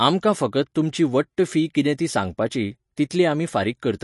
आमकां फकत तुमची वट्ट फी कितें ती सांगपाची, तितली आमी फारीक करतले.